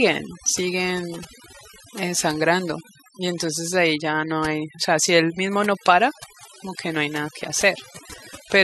siguen, siguen eh, sangrando. Y entonces ahí ya no hay, o sea, si él mismo no para, como que no hay nada que hacer. Pero